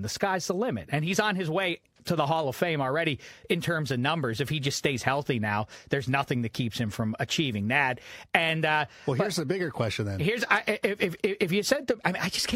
the sky's the limit, and he's on his way to the Hall of Fame already in terms of numbers. If he just stays healthy now, there's nothing that keeps him from achieving that. And uh, well, here's the bigger question then. Here's I, if, if if you said to, I mean, I just